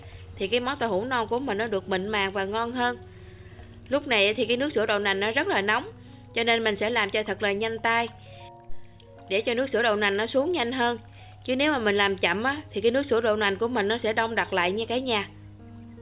thì cái món tàu hũ non của mình nó được mịn màng và ngon hơn lúc này thì cái nước sữa đậu nành nó rất là nóng cho nên mình sẽ làm cho thật là nhanh tay để cho nước sữa đậu nành nó xuống nhanh hơn chứ nếu mà mình làm chậm á, thì cái nước sữa đậu nành của mình nó sẽ đông đặc lại nha cả nhà